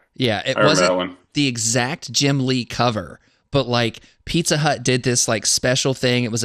Yeah, it wasn't the exact Jim Lee cover, but like Pizza Hut did this like special thing. It was a